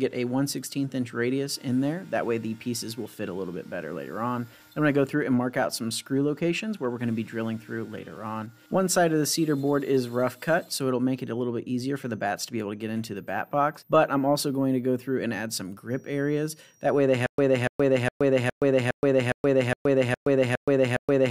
get a 1 16th inch radius in there. That way the pieces will will fit a little bit better later on. I'm going to go through and mark out some screw locations where we're going to be drilling through later on. One side of the cedar board is rough cut, so it'll make it a little bit easier for the bats to be able to get into the bat box, but I'm also going to go through and add some grip areas. That way they have for